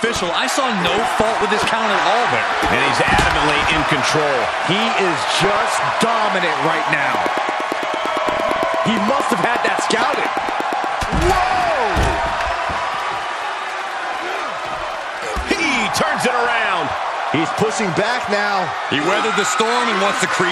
official, I saw no fault with his count at all there. And he's adamantly in control. He is just dominant right now. He must have had that scouted. Whoa! He turns it around. He's pushing back now. He weathered the storm and wants to create